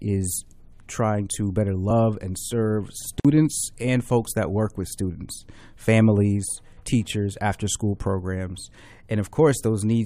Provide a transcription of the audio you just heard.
is trying to better love and serve students and folks that work with students, families, teachers, after school programs. And of course, those needs